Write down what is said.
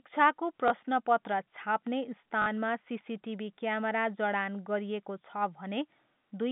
परीक्षाको प्रश्नपत्र छाप्ने स्थानमा सिसिटिभी क्यामेरा जडान गरिएको छ भने दुई